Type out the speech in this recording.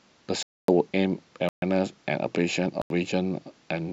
the will aim awareness and appreciation a region's and